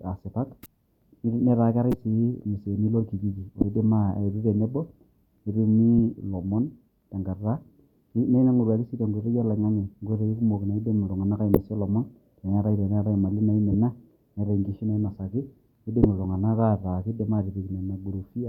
asipat, netaa keetae si irmuseeni lorkijiji. oidim aayetu tenebo, netumi ilomon tenkata. neing'oruaki sii tenkoitoi oloing'ang'e, inkoitoi kumok naidim iltiung'anak ainosie ilomon, teneetae imali naaimina, neetae inkishu naainosaki, kidim iltung'anak aataa kidim aatijing' nena group